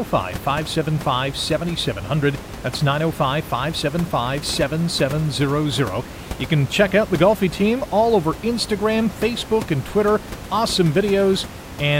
905-575-7700. That's 905-575-7700. You can check out the Golfi team all over Instagram, Facebook, and Twitter. Awesome videos